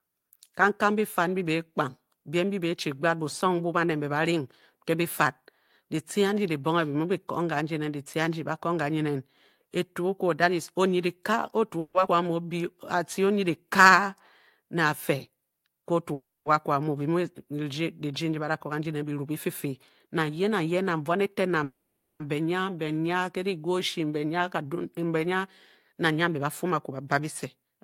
Kang kang bi fad mbyi beh pkang, biem mbyi beh chi gbad busong mbu baited mbe ba ring ke bi fad, ditci andi dibonghe bi nw byi Kong gandi nen. Etugukwu that is onyi dikaa, o-o etukakwu amu o-byi atce onyirikaa ne bafe, ke etukakwu amu, bi muu birding diji ndi ba do ko gandi nen biru bi fiifyi, nang ye nang nang ye nang buan eten nang mbe nyia kadu, mbe nyia na nyia, mbe ba fum akwu ba ba bise,